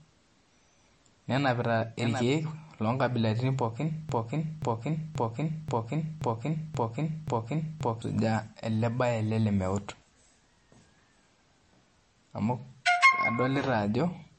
nenapita irkiek lonkabilaitin pookin aisuja orbae lele meut amu adolta ajo.